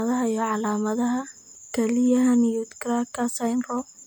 iyo calaamadaha kelyaha nutcracker syndrome?